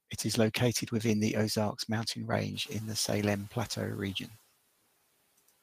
It is located within the Ozarks mountain range, in the Salem Plateau region.